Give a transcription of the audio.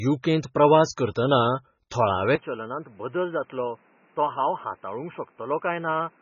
You. कें.त प्रवास करतना थळाव्या चलनांत बदल जातलो तो हांव हाताळूंक शकतलों काय ना